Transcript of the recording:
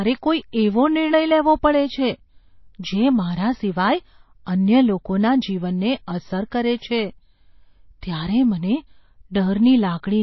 કોઈ એવો નિર્ણય લેવો પડે છે જે મારા સિવાય અન્ય લોકોના જીવનને અસર કરે છે ત્યારે મને ડરની લાગણીની